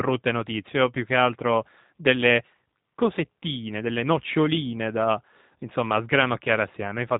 brutte notizie, ho più che altro delle cosettine, delle noccioline da insomma sgranocchiare assieme. Infatti